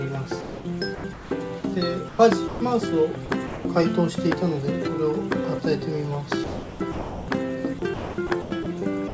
ますでファジマウスを解凍していたのでこれを与えてみます